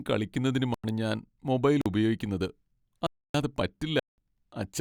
കളിക്കുന്നതിനുമാണ് ഞാൻ മൊബൈൽ ഉപയോഗിക്കുന്നത് , അതില്ലാതെ പറ്റില്ല, അച്ഛാ.